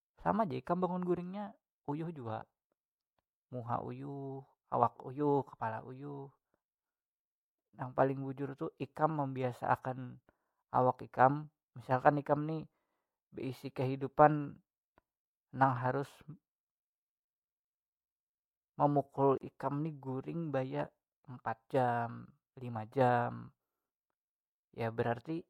sama ja ikam bangun guringnya uyuh jua muha uyuh awak uyuh kepala uyuh nang paling bujur tu ikam mambiasa akan awak ikam misalkan ikam nih beisi kehidupan nang harus mamukul ikam nih guring baya empat jam lima jam ya berarti.